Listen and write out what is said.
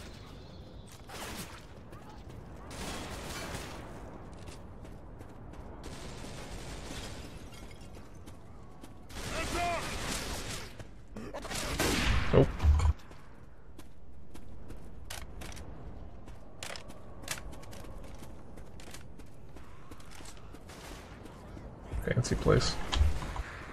fancy place.